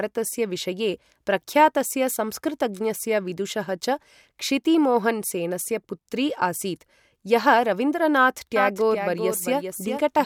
भारतस्य विषये प्रख्यातस्य संस्कृतज्ञस्य विदुषः च क्षितिमोहन सेनस्य पुत्री आसीत्, यः रवीन्द्रनाथ ट्यागोर् वर्यस्य निकटः